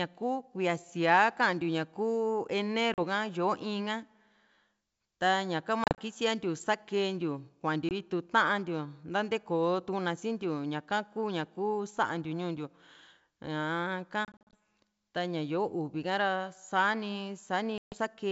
kuu kuíaa siáa kantiu kuu enero ka yó´o in ka taña ka hua kisiantiu sakentiu kuantiu itu tantiu nantekotuna sintiu ñaka kuu ña kuu santiu ñuu ntiu ñaa´ka ta ña yó´o uvi ka ra sani sani sakee